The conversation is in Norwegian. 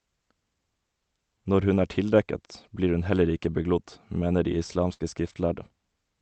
Når hun er tildekket, blir hun heller ikke beglodd , mener de islamske skriftlærde.